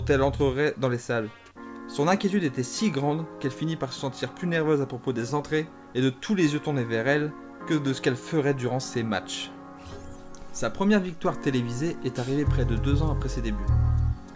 elle entrerait dans les salles. Son inquiétude était si grande qu'elle finit par se sentir plus nerveuse à propos des entrées et de tous les yeux tournés vers elle que de ce qu'elle ferait durant ses matchs. Sa première victoire télévisée est arrivée près de deux ans après ses débuts.